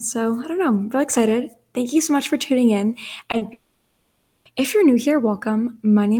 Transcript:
So, I don't know, I'm really excited. Thank you so much for tuning in and If you're new here, welcome. My name